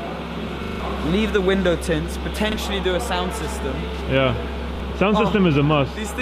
leave the window tints, potentially do a sound system. Yeah. Sound oh, system is a must. These